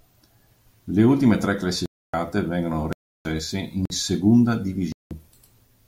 Le ultime tre classificate vengono retrocesse in Segunda División.